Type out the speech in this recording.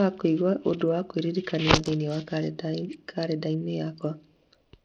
wa kũiga ũndũ wa kwĩririkania thĩinĩ wa kalendarĩ yakwa.